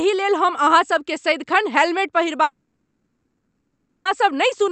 एही लेल हम अहाँसभकेँ सदिखन हेलमेट पहिरबाक अहाँसभ नहि